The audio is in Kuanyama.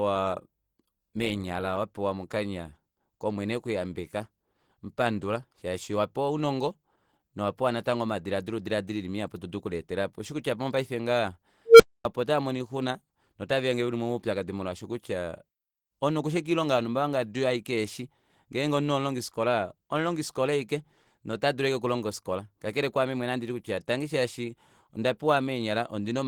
wapewa meenyala wapewa mokanya komwene ekuyambeka mupandula shaashi owapewa ounongo nowapewa natango omadilaadilo udilaadile oinima ihapu todulu okuleetelapo oushi kutya mopaife ngaha vahapu otavamono oixuna otavelihange veli momaupyakadi mahapu molwaashi kutya omunhu okushi ashike oilonga yonumba yongadi oyo aike eshi ngenge omunhu omulongifikola omulongifikola ashike notadulu ashike okulonga ofikola kakele kwaame mwene ohanditi tangi shaashi ondapewa meenyala ondina